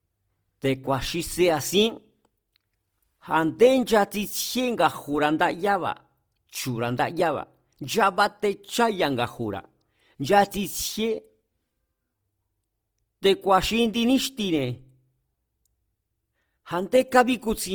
te̱ku̱a̱ xi sea̱si̱e̱n, a̱nde nchatsitjíe nga̱ju̱ra̱ ndayába,̱ chu̱ra̱ ndayaba̱, nchabatecháya nga̱ju̱ra̱, nchatsitsjíé, te̱ku̱a̱ xi indi níxtine̱, jande kábíkutsijien,